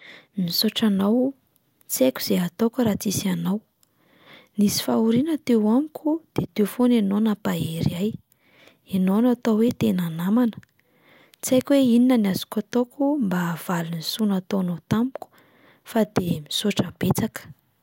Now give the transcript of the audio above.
“Misaotra anao. Tsy haiko izay hataoko raha tsisy anao, nisy fahoriana teo amiko de teo foana ianao nampahery ahy, ianao no atao hoe tena namana. Tsy haiko hoe inona no azoko ataoko mba hahavaly ny soa nataonao tamiko, fa de misaotra betsaka!"